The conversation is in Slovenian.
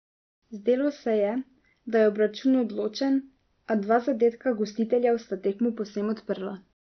Zdelo se je, da je obračun odločen, a dva zadetka gostiteljev sta tekmo povsem odprla.